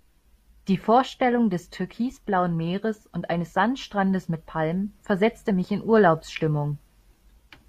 Die Vorstellung des türkisblauen Meeres und eines Sandstrandes mit Palmen versetzte mich in Urlaubsstimmung.